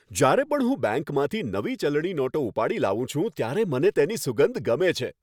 જ્યારે પણ હું બેંકમાંથી નવી ચલણી નોટો ઉપાડી લાવું છું ત્યારે મને તેની સુગંધ ગમે છે.